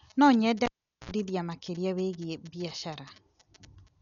No nyende gwĩbundithia makĩria wĩgiĩ biacara.